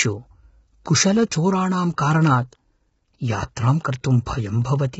कुशलचोराणां कारणात् यात्रां कर्तुं भयं भवति ।